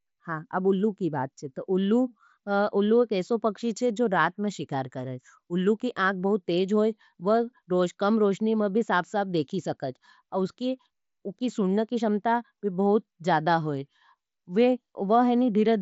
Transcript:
हाँ, अब उल्लू की बात छे, उल्लू एसो पक्षी है जो रात में शिकार करें। उल्लू की आँख बहुत तेज होई वो कम रोशनी में भी साफ-साफ देखी सकज और उसकी सुनन की क्षमता भी बहुत ज़्यादा होई। वो धीरा-धीरा